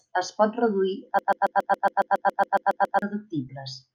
es pot reduir irreductibles.